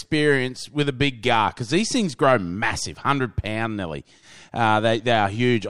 experience with a big gar because these things grow massive, hundred pound nearly. Uh, they they are huge.